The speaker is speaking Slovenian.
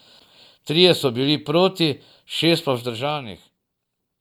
Trije so bili proti, šest pa vzdržanih.